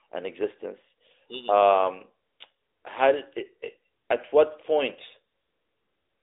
ان اكزيستنس هل at what point